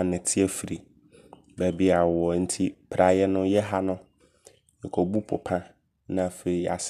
nnɛteɛ firi baabia wowɔ. Nti prayɛ no yɛ ha no, yɛkɔbu popa na afei